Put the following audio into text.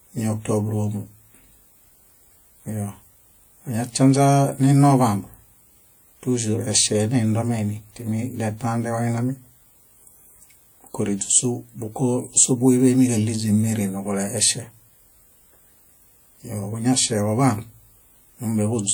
Nioktobro ómu. Meñatianźaninovambr, tújur eŝeneindomeini timi detandaewainami búkoriźuśu búkosobuġoiḃemiġaɭiźi mirĩ nuġule eŝe. Ñoġuñaŝeġoḃaan,